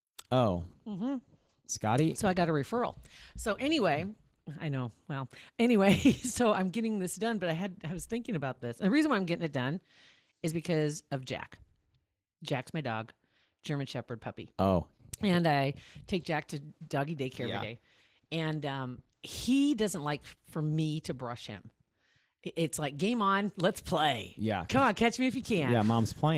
Oh, mm-hmm. Scotty. So I got a referral. So anyway. I know. Well, anyway, so I'm getting this done, but I had I was thinking about this. And the reason why I'm getting it done is because of Jack. Jack's my dog, German Shepherd puppy. Oh. And I take Jack to doggy daycare Yeah. every day. And um, he doesn't like for me to brush him it's like game on, let's play. Yeah. Come on, catch me if you can. Yeah, mom's playing.